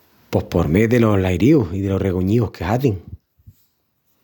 Pos por mé delos lairíus i los reguñíus que hazin.